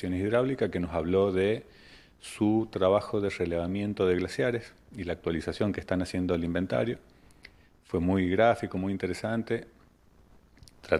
Hidráulicas, que nos habló de su trabajo de relevamiento de glaciares y la actualización que están haciendo al inventario. Fue muy gráfico, muy interesante